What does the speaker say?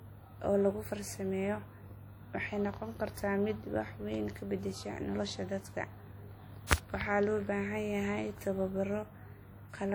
oo lagu farsameeyo, waxay noqon kartaa mid wax weyn ka bedesha nolosha dadka. Waxaa loo baahan yahay tababaro, qalab